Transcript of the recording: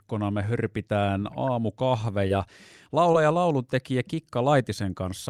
me hörpitään aamukahveja. Laulaja lauluntekijä Kikka Laitisen kanssa,